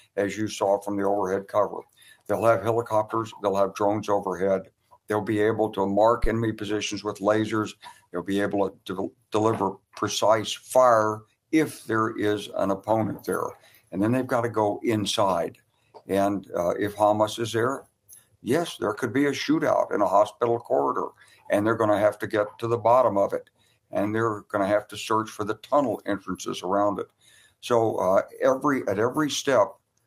as you saw from the overhead cover they'll have helicopters they'll have drones overhead they'll be able to mark enemy positions with lasers they'll be able to de- deliver precise fire if there is an opponent there and then they've got to go inside and uh, if hamas is there yes there could be a shootout in a hospital corridor and they're going to have to get to the bottom of it and they're going to have to search for the tunnel entrances around it so uh, every at every step